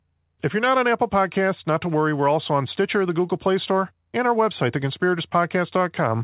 If you're not on Apple Podcasts, not to worry, we're also on Stitcher, the Google Play Store, and our website, theconspiratorspodcast.com.